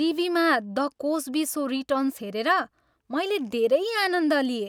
टिभीमा "the Cosby show" returns हेरेर मैले धेरै आनन्द लिएँ।